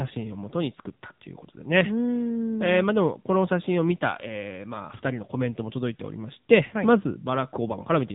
真をもとに作ったということでね、えまあ、でもこの写真を見た、えまあ、2人のコメントも届いておりまして、まずバラック・オバマから見て